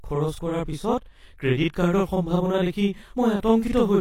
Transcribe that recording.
খৰচ কৰাৰ পিছত ক্ৰেডিট হ্ৰাসৰ সম্ভাৱনা দেখি মই আতংকিত হৈ